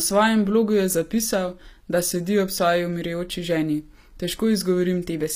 svojem blogu je zapisal, da sedi ob svoji umirajoči ženi: "Težko izgovorim te